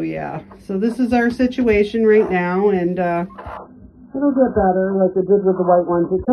yeah. So, this is our situation right now, and uh, it'll get better like it did with the white ones. It took